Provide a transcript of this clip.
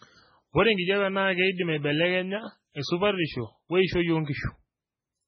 oe enkijape naa keidim aibelekenya esupatisho weishoi oo nkishu